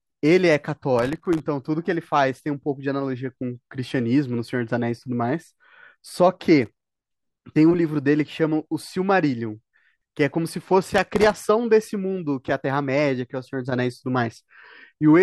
ele é católico, então tudo que ele faz tem um pouco de analogia com o cristianismo, no Senhor dos Anéis e tudo mais. Só que tem um livro dele que chama O Silmarillion, que é como se fosse a criação desse mundo, que é a Terra-média, que é o Senhor dos Anéis e tudo mais. E o